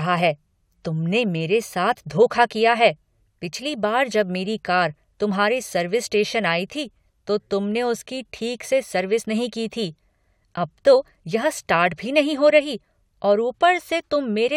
रहा है, तुमने मेरे साथ धोखा किया है, पिछली बार जब मेरी कार तुम्हारे सर्विस स्टेशन आई थी, तो तुमने उसकी ठीक से सर्विस नहीं की थी। अब तो यह स्टार्ट भी नहीं हो रही और ऊपर से तुम मेरे